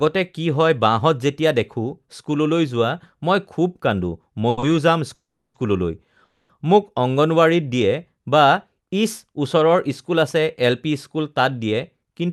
আগতে কি হয় বাহঁত যেতিয়া দেখোঁ স্কুললৈ যোৱা মই খুউব কান্দোঁ ময়ো যাম স্কুললৈ, মোক অঙ্গনবাড়ীত দিয়ে বা ইচ ওচৰৰ স্কুল আছে এল পি স্কুল তাত দিয়ে কিন্তু